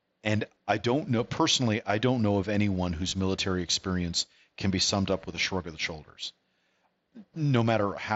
And I don't know personally, I don't know of anyone whose military experience can be summed up with a shrug of the shoulders. No matter